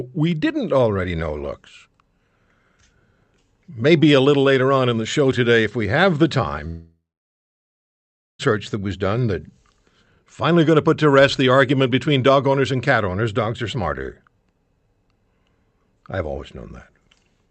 we didn't already know looks? Maybe a little later on in the show today, if we have the time, research that was done that finally going to put to rest the argument between dog owners and cat owners. Dogs are smarter. I've always known that.